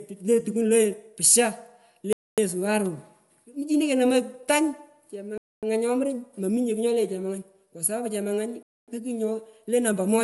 le tukun le pusha le sukarun muchini kenomoi tany chemangany nyo muronsi mominye kugh nyole chamangany kwa sapu chemangany kukugh nyole nampa macha